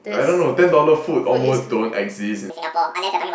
I don't know ten dollar food almost don't exist in Singapore unless you're talking about